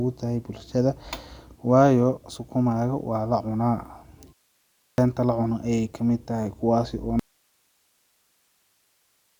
tahay bulshada waayo sakuma waa lacuna caleenta lacuno ayee kamid tahay kuwaasi oo biniaadamka.